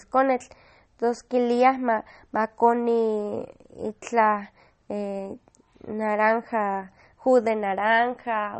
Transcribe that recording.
konetl, tos kiliah makoni itlah naranja, jugo de naranja, o